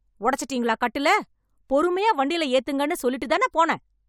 உடைச்சிட்டிங்களா கட்டில, பொறுமையா வண்டியில ஏத்துங்கன்னு சொல்லிட்டுதான போனேன்